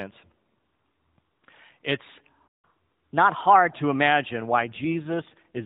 It's not hard to imagine why Jesus is